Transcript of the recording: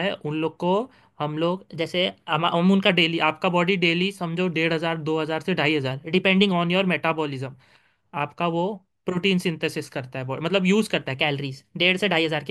है उन लोग को हम लोग जैसे हम हम उनका डेली आपका बॉडी डेली समझो डेढ़ हज़ार दो हज़ार से ढाई हज़ार डिपेंडिंग ऑन योर मेटाबॉलिज्म आपका वो प्रोटीन सिंथेसिस करता है बॉडी मतलब यूज़ करता है कैलोरीज डेढ़ से ढाई हज़ार के